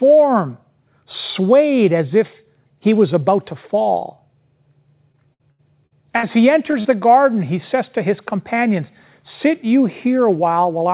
form swayed as if he was about to fall. As he enters the garden, he says to his companions, Sit you here a while while